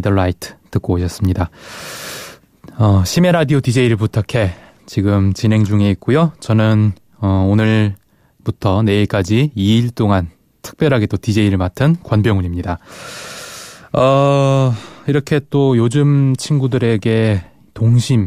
the Light 듣고 오셨습니다. 어, 심해 라디오 DJ를 부탁해 지금 진행 중에 있고요. 저는 어, 오늘부터 내일까지 2일 동안 특별하게 또 DJ를 맡은 권병훈입니다. 어, 이렇게 또 요즘 친구들에게 동심,